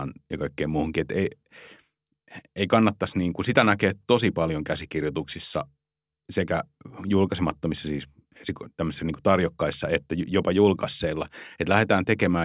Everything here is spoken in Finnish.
ja kaikkeen muuhunkin, että ei, ei kannattaisi, niin kuin, sitä näkee tosi paljon käsikirjoituksissa sekä julkaisemattomissa siis tämmöisissä niin tarjokkaissa että jopa julkaisseilla, että lähdetään tekemään